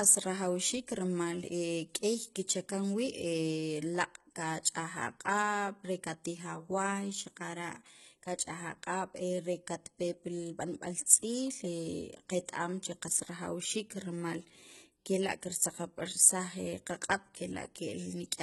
qas rajawxiik rimal qas k'ey kichakan wii' laaq' qach'aj aq'ab' re katij awaay xaqara' kach'aj aq'ab' ee katpe pi li b'anb'al tz'iil qet- am che qas rajawxiik rimal kela' kirsaqab'saj li qaq'ab' kela' ke'l nik'yaj